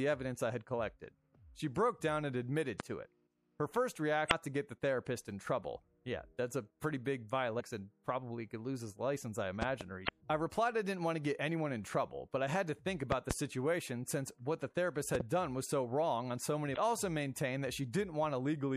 evidence I had collected. She broke down and admitted to it. Her first reaction not to get the therapist in trouble. Yeah, that's a pretty big violation ethics and probably could lose his license, I imagine, or he I replied I didn't want to get anyone in trouble, but I had to think about the situation since what the therapist had done was so wrong on so many also maintained that she didn't want to legally